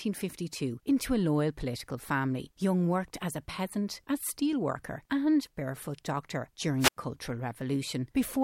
1952, into a loyal political family, Jung worked as a peasant, as steelworker, and barefoot doctor during Cultural Revolution before